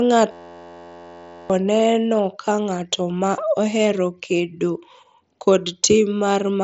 ng’ato oneno ka ng’at ma ohero kedo kod tim mar